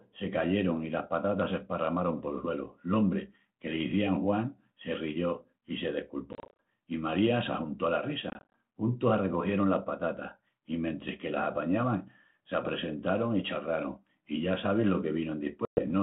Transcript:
se cayerun i las patatas s'esparramarun pol suelu. L'ombri, que l'izían Juan, se riyó i se desculpó, i María s'ajuntó ala risa. Juntus arrecogierun las patatas, i mentris que las apañavan s'apresentarun i chalrarun. I ya sabis lo que vinu endispués, no